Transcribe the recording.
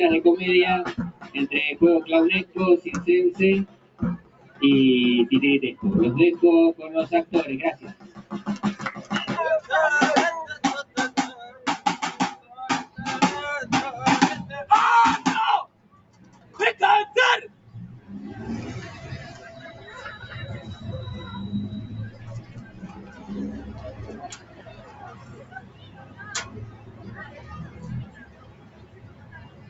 de comedia entre juegos claunesco, circense y titiritesco. Los dejo con los actores, gracias.